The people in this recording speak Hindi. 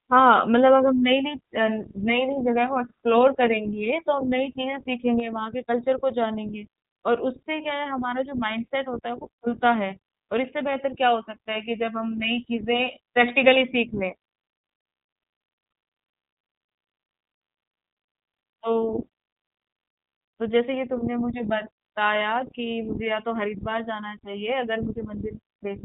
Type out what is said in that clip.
हाँ मतलब अगर हम नई नई नई नई जगह को एक्सप्लोर करेंगे तो हम नई चीजें सीखेंगे वहाँ के कल्चर को जानेंगे और उससे क्या है हमारा जो माइंडसेट होता है वो खुलता है और इससे बेहतर क्या हो सकता है कि जब हम नई चीजें प्रैक्टिकली सीख लें तो तो जैसे कि तुमने मुझे बताया कि मुझे या तो हरिद्वार जाना चाहिए अगर मुझे मंदिर देखना